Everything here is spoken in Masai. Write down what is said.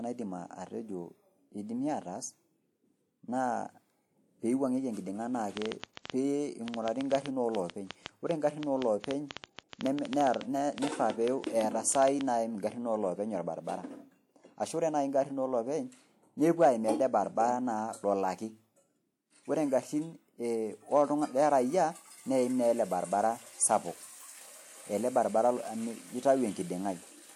naidim atejo peidimi ataas naa peeiwuang'eki enkiding'a naaake pee eing'urari ingarrin oolopeny. Ore  ngarrin oloopeny neme, nearr neifaa pee eata saai naaim ingarrin oloopeny  olbaribara, ashu ore nai ingarrin oloopeny nepuo aim elde baribara naa lolaki , ore ngarrin oltung'ana ee le raia neeim neele  barabara sapuk, ele barabara oitayu enkiding'ai.